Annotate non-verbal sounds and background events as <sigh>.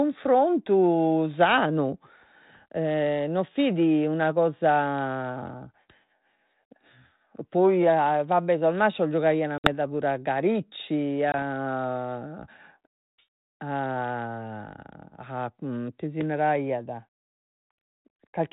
cunfrontu sanu, e non fit una cosa poi a va be' sos mascios giogaian meda puru a garici a <hesitation> ite si naraiat calchi